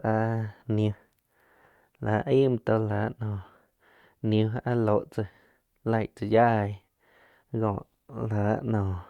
áh niu la ai muo tóh, lah nóh niu áh lóh tzá, laig tzá yaig go láh nóh